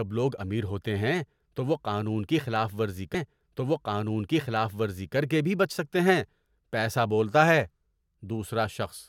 جب لوگ امیر ہوتے ہیں تو وہ قانون کی خلاف ورزی کر کے بھی بچ سکتے ہیں۔ پیسہ بولتا ہے! (دوسرا شخص)